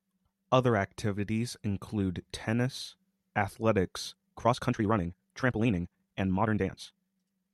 Other activities include tennis, athletics, cross-country running, trampolining and modern dance.